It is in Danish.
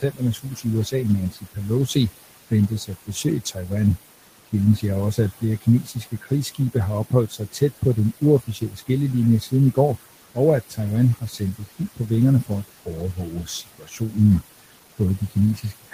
hus i USA, Nancy Pelosi, ventes at besøge Taiwan. Kilden siger også, at flere kinesiske krigsskibe har opholdt sig tæt på den uofficielle skillelinje siden i går, og at Taiwan har sendt et fly på vingerne for at overvåge situationen. Både de kinesiske kampfly